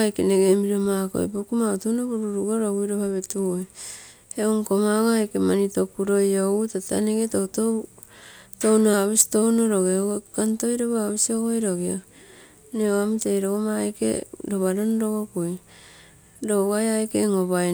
aike nege miro makoipaku mau touno pururugologui lopa petugui. Egu nkomma ogo aike mani tokuro iougu tata nege toutou, touno aposi touno loge, nkam toi lopa aposi ogoi logio nnego amm tei logomma aike lopa lonlogokui. Lougai aike